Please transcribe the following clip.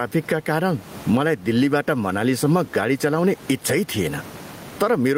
ट्राफिकका कारण मलाई दिल्लीबाट मनालीसम्म गाडी चलाउने इच्छै थिएन, तर मेरो